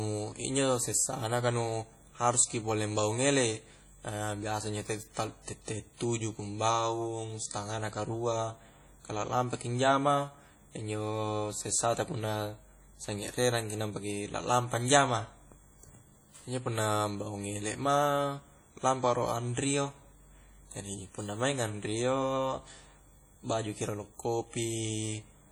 nu injo sessa na ka nu harus ki pole ambaung elek biasa injo tette ta tette tuju ku mbaung stengnga na karua ka la lampa ki anjama injo sessa ta punna sangi rerang ki nampa ki laklampa anjama injo punna ambaung elek ma, lampa rolo anrio jari punna mainga anrio bajuki rolo kopi